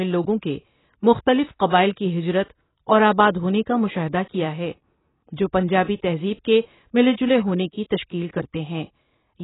لوگوں کے مختلف قبائل کی ہجرت اور آباد ہونے کا مشاہدہ کیا ہے، جو پنجابی تہذیب کے ملے جلے ہونے کی تشکیل کرتے ہیں